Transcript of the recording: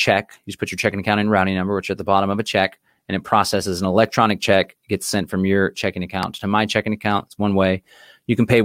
check. You just put your checking account and routing number, which are at the bottom of a check, and it processes an electronic check. It gets sent from your checking account to my checking account. It's one way. You can pay